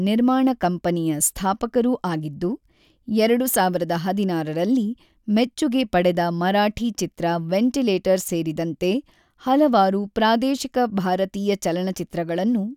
ನಿರ್ಮಾಣ ಕಂಪನಿಯ ಸ್ಥಾಪಕರೂ ಆಗಿದ್ದು, ಎರಡು ಸಾವಿರದ ಹದಿನಾರರಲ್ಲಿ ಮೆಚ್ಚುಗೆ ಪಡೆದ ಮರಾಠಿ ಚಿತ್ರ ವೆಂಟಿಲೇಟರ್ ಸೇರಿದಂತೆ ಹಲವಾರು ಪ್ರಾದೇಶಿಕ ಭಾರತೀಯ ಚಲನಚಿತ್ರಗಳನ್ನು